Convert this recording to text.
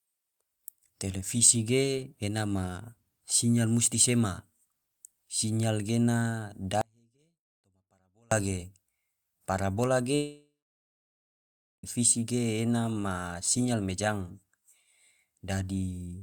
Televisi ge ena ma siyal musti sema, siyal ge ena dahe ge, parabola ge televisi ge ena ma siyal me jang, dadi